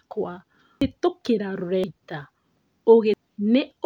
wakwa kũhĩtũkĩra rũrenda tũita ũgĩteta nĩ